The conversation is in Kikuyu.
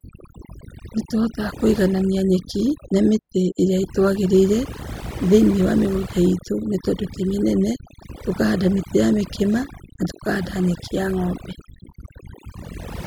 Nĩtũhotaga kũiganania nyeki na mĩtĩ ĩrĩa ĩtũagĩrĩire thĩ-inĩ wa mĩgũnda itũ nĩ tondũ ti mĩnene. Tũkahanda mĩtĩ ya mĩkĩma natũkahanda nyeki ya ng'ombe.